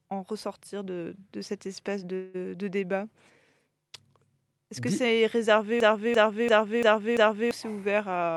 ressortir de, de, cet espace de, débat Est-ce que c'est réservé c'est ouvert à,